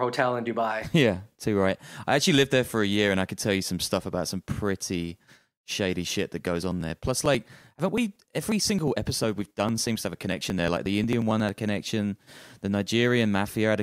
hotel in Dubai. Yeah, too right. I actually lived there for a year, and I could tell you some stuff about some pretty shady shit that goes on there. Plus, like, haven't we? Every single episode we've done seems to have a connection there. Like the Indian one had a connection, the Nigerian mafia had a